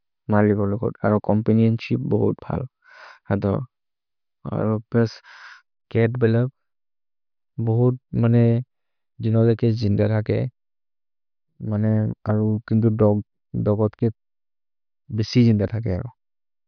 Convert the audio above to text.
अमे निजम्बलि को लगर्, अरो चोम्पनिओन्शिप् भुकुद् भरो। हेतो, अरो पेसे चत् बेल भुकुद् मने जिनओ देके जिन्द थके, मने अरो केन्तु दोग् धोकोत् के बिसि जिन्द थके अरो।